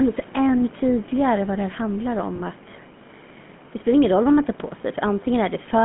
ändå så ännu tydligare vad det här handlar om, att det spelar ingen roll vad man tar på sig, för antingen är det för